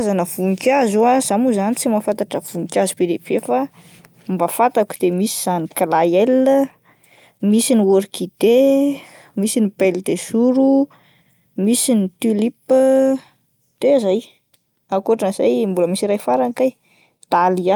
Karazana voninkazo ah, zah mo zany tsy mahafantatra voninkazo be dia be fa ny mba fantako de misy zany glaël, misy ny orchidé, misy ny belle de jour ,misy ny tulips, de zay, akoatran'izay mbola misy iray farany kay dalià